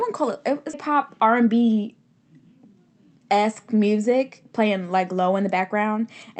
wouldn't call it it's hip-hop r&b esque music playing like low in the background